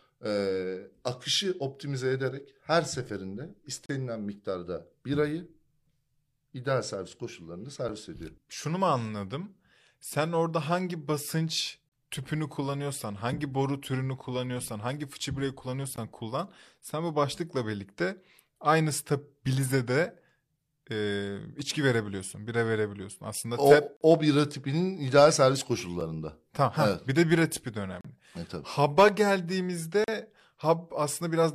Ee, akışı optimize ederek her seferinde istenilen miktarda bir ayı ideal servis koşullarında servis ediyor. Şunu mu anladım? Sen orada hangi basınç tüpünü kullanıyorsan, hangi boru türünü kullanıyorsan, hangi fıçı bireyi kullanıyorsan kullan. Sen bu başlıkla birlikte aynı stabilizede e, içki verebiliyorsun, bira verebiliyorsun. Aslında o, tep... o bira tipinin ideal servis koşullarında. Tamam. Ha, evet. Bir de bira tipi de önemli. Evet, tabii. Hub'a geldiğimizde hub aslında biraz